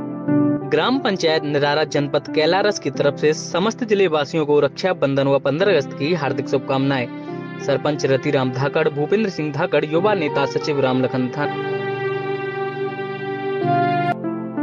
ग्राम पंचायत निरारा जनपद कैलारस की तरफ से समस्त जिले वासियों को रक्षा बंधन व पंद्रह अगस्त की हार्दिक शुभकामनाएं सरपंच रतिराम धाकड़ भूपेंद्र सिंह धाकड़ युवा नेता सचिव राम लखन थान